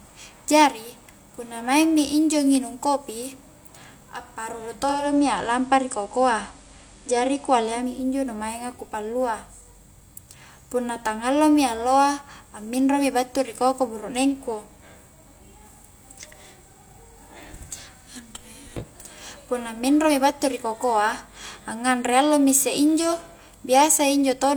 jari, punna maing mi injo nginung kopi a'paruru todo' mi aklampa ri kokoa jari ku alleang minjo nu mainga ku pallua punna tang allomi alloa amminro mi battu ri koko burukneng ku punna minro mi battu ri kokoa anganre allo mi isse injo, biasa injo todo